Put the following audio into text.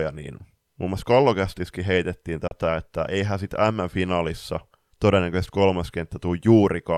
niin Muun muassa Kallokästiskin heitettiin tätä, että eihän sitten M-finaalissa todennäköisesti kolmas kenttä tule juurikaan